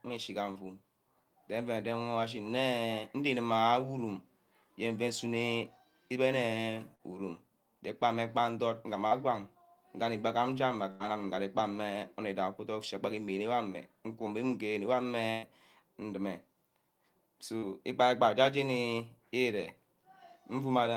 chí gan fu dey înque urum îgbame inba ndot nguma ngwang anî ga cham me adot uche dot ame wuneke ren guni immem inrume so ígbai ígbai jajeni íre ufuma je